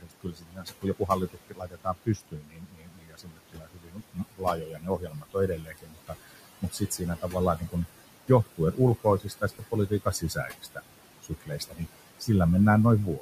että kyllä siinä, kun joku hallitus laitetaan pystyyn, niin, niin, niin ja sille tulee hyvin laajoja, ne ohjelmat on edelleenkin, mutta, mutta sitten siinä tavallaan niin kuin – johtuen ulkoisista ja sitten politiikan sisäisistä sykleistä, niin sillä mennään noin